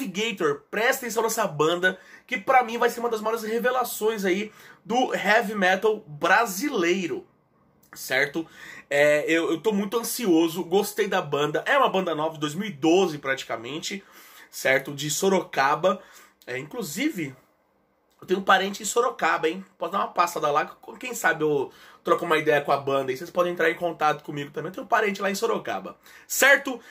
Navigator, presta atenção nessa banda, que para mim vai ser uma das maiores revelações aí do heavy metal brasileiro, certo? É, eu, eu tô muito ansioso, gostei da banda, é uma banda nova, 2012 praticamente, certo? De Sorocaba, é, inclusive, eu tenho um parente em Sorocaba, hein? Posso dar uma passada lá, quem sabe eu troco uma ideia com a banda e vocês podem entrar em contato comigo também. Eu tenho um parente lá em Sorocaba, certo?